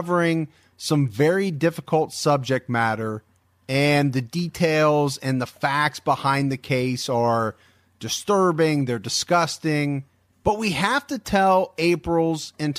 covering some very difficult subject matter, and the details and the facts behind the case are disturbing, they're disgusting, but we have to tell April's